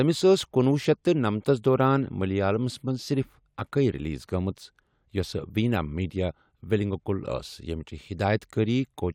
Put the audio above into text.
تٔمِس ٲس کنوُہ شیٚتھ تہٕ نمَتس دوران مٔلیالَمس منٛز صِرف اَکٕے رِلیٖز گٔمٕژ یۄسہٕ ویٖنا میٖٹِیا وِلنٛگُکُل ٲس ییٚمِچ ہِدایت کٲری کوچِن